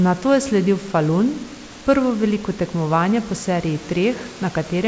Nato je sledil Falun, prvo veliko tekmovanje po seriji treh, na katerem